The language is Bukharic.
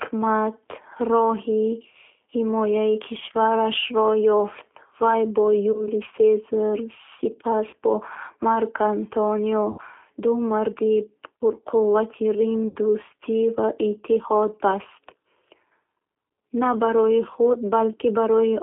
ҳикмат роҳи ҳимояи кишварашро ёфт. Вай бо Юлий Сезар, сипас бо Марк Антониё, ду марди пурқудрати Рим дӯстӣ ва иттиҳод баст. На барои худ, балки барои